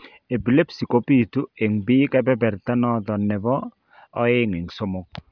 Epilepsy kobitu en biik kebererta noton nebo 2/3